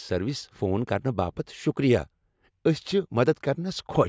Services phone کرنہٕ باپت شُکریہ۔ أسۍ چھِ مدد كرنس خوش